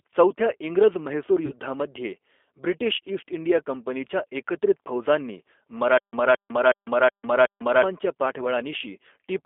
चौथ्या इंग्रज म्हैसूर युद्धामध्ये, ब्रिटीश ईस्ट इंडिया कंपनीच्या एकत्रित फौजांनी, मराठे निजामांच्या पाठबळानिशी